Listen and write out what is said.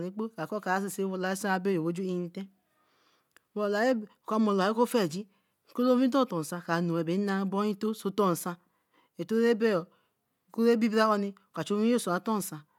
ekpo. ka kor see wala sign abaeyo ju nten. Ka mor oku ofeigin kolo win don otor nsan ka noi be na obo nto so otor nsan etere abayo kore-bibira oni ka chu owiyen torn otor nsan